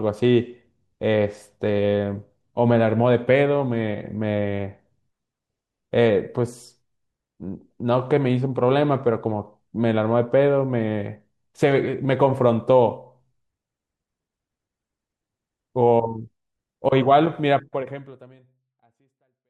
algo así. Este, o me la armó de pedo, me, me, eh, pues, n- no que me hizo un problema, pero como me la armó de pedo, me, se, me confrontó. O, o igual, mira, por ejemplo, también, así está el